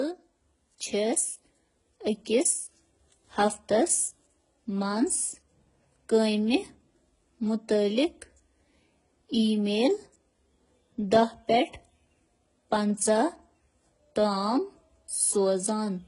رٮ۪وٲیتی کامہِ ہِنٛدِس ہفتَس دوران چھِ اوسط نفرَس لَگ بَگ. ترٛےٚ ہتھ شیٹھ ٲٹھ, ای میل میلان ییٚلہِ زن صِرِف اکھ ہتھ ترٕہ, ای میل سوزان چھِ۔